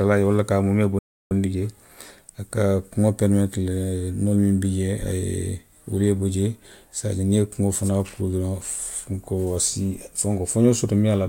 talaa jee, walla ka a muumee bee bondi jee, a ka kuŋo peerimeetiri le a ye, noo miŋ bi jee a ye, wo ye bo jee, i se a je niŋ i ye i kuŋo fanaŋ kuu doroŋ fonkoo, a si fonkoo, foňoo soto miŋ ye a loŋ